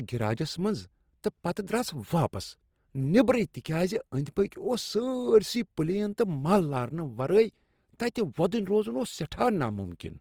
گٔراجس منٛز تہٕ پتہٕ درٛاس واپس نیبرٕے تکیاز أنٛدۍ پٔکۍ اوس سٲرۍسٕے پلیُن تہٕ مل لارنہٕ ورٲے تتہ وۄدنۍ روزن اوس ناممکن۔